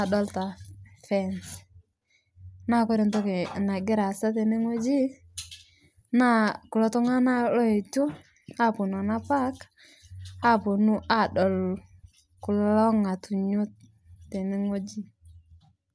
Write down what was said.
naadolita [cs fence cs] naa kore ntoki nangiraa asa tenengoji naakore ntoki naagira asa tenegoji, naa kulo tunganaa looetuo aponu ana [cs park cs] aponu adol kulo ngutunyo tenengoji.